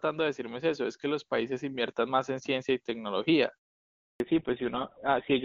tratando de decirme es eso, es que los países inviertan más en ciencia y tecnología, porque sí, pues si uno, ah, si ellos